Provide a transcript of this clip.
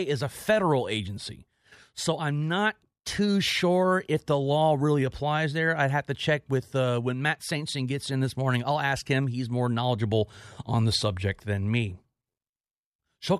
is a federal agency. So I'm not too sure if the law really applies there. I'd have to check with uh, when Matt Saintsing gets in this morning. I'll ask him. He's more knowledgeable on the subject than me. Shulkin's